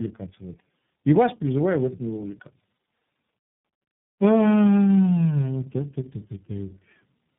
вовлекаться в это. И вас призываю в это не вовлекаться. А, так, так, так, так, так.